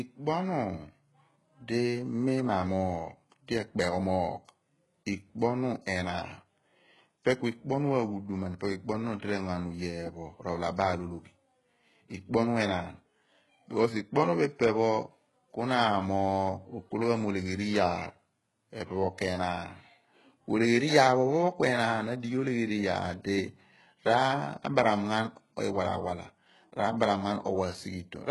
Ikpo ohnu di mi ma moogh di ekpe omoogh, ikpo ohnu ke enaan, ipe ku ikpo ohnu aghudum, ipe ku ikpu ohnu di r´engo ghan oye eephu r´ophalabaal ologhi. Iklpu ohnu enaan because ikpo ohnu pho ipe pho ku na amoogh ro kol gham mo oleghori oyaar pho ke enaan. Olegheri iyaar pho ophon ke enaan edighi olegheri iyaar di ra|baran iwalabaram ra|baram ghan owa asighiton